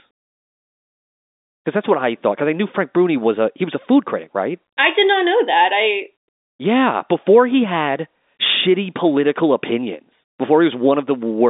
Because that's what I thought. Because I knew Frank Bruni was a he was a food critic, right? I did not know that. I yeah, before he had shitty political opinions, before he was one of the worst,